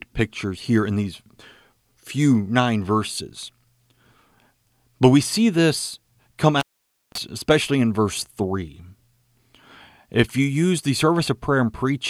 pictures here in these few nine verses. But we see this come us, especially in verse 3. If you use the service of prayer and preaching